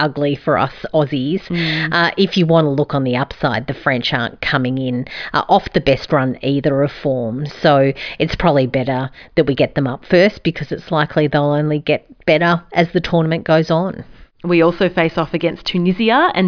ugly for us Aussies. Mm. Uh, if you want to look on the upside, the French aren't coming in uh, off the best run either of form. So it's probably better that we get them up first because it's likely they'll only get better as the tournament goes on. We also face off against Tunisia and